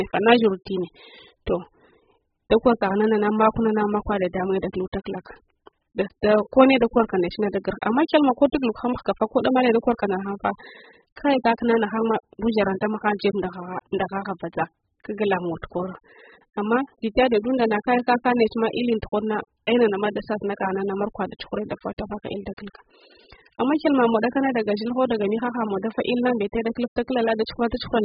fanashiruwtu dinne toh’ ɗakor kagh nanana makwnanans makwa dadamungye dakululakulaka ɗasta konne dakorka nɗechna dagurgh amma kyalma kotuguluk hang mangafa ko damale ɗakorka ndanaghanfa kai kakna naghanma gusharana tamaghan jeb nd’agha habadsak kaglamow tukora amma vita ɗaɗundanakai kaka ilin tughodna ai nanama ɗasesunakaghma markwa dach ughure ɗafa tafaka il dakulkah amma kyalmamow dakana daga shilgho daga mihaghamow dafa ilna mbele dakulufta kulala ɗachughura tachughural